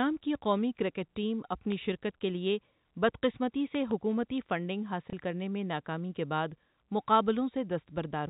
کی قومی cricket team اپنی شرکت کے لیے بدقسمتی سے حکومتی فنڈنگ حاصل کرنے میں ناکامی کے بعد مقابلوؔں سے دستبردار